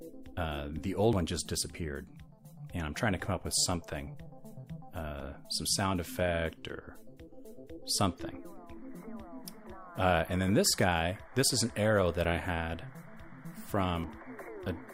uh, the old one just disappeared, and I'm trying to come up with something, uh, some sound effect or something. Uh, and then this guy, this is an arrow that I had from a,